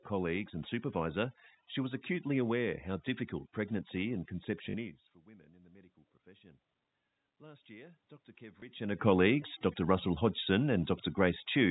colleagues and supervisor, she was acutely aware how difficult pregnancy and conception is for women in the medical profession. Last year, Dr. Kevric and her colleagues, Dr. Russell Hodgson and Dr. Grace Chew,